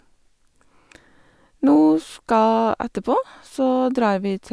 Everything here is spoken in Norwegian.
nå skal Etterpå så drar vi